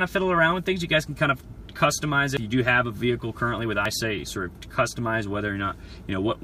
of fiddle around with things. You guys can kind of customize it if you do have a vehicle currently with EyeSight, sort of customize whether or not, you know, what